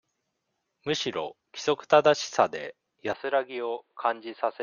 むしろ、規則正しさで、安らぎを、感じさせ